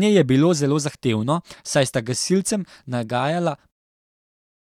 je bilo zelo zahtevno, saj sta gasilcem nagajala močan veter in